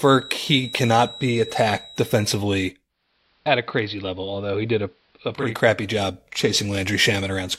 Firk, he cannot be attacked defensively at a crazy level, although he did a, a pretty crappy job chasing Landry Shamet around